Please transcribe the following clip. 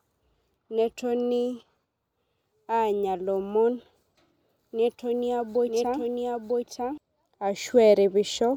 netoni anya ilomon. Netoni aboita ashua eripisho